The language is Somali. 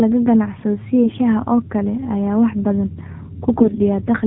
laga ganacsado sida shaaha oo kale ayaa wax badan ku kordhiya